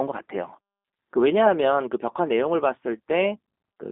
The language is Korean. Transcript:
것 같아요. 그 왜냐하면 그 벽화 내용을 봤을 때그